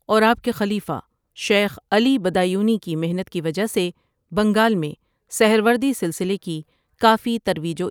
اور آپ کے خلیفہ شیخ علی بدایونی کی محنت کی وجہ سے بنگال میں سہروردی سلسلے کی کافی ترویج و